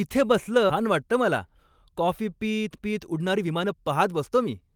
इथे बसलं छान वाटतं मला, कॉफी पीत पीत उडणारी विमानं पाहत बसतो मी.